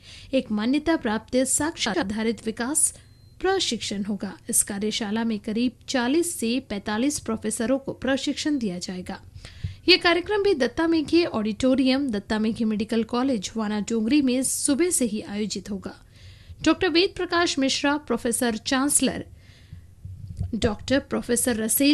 एक मान्यता प्राप्त साक्ष्य आधारित विकास प्रशिक्षण होगा इस कार्यशाला में करीब 40 से 45 प्रोफेसरों को प्रशिक्षण दिया जाएगा ये कार्यक्रम भी Datta Meghe auditorium Datta Meghe medical college Wanadongri में सुबह से ही आयोजित होगा doctor Ved Prakash Mishra professor chancellor doctor professor Russell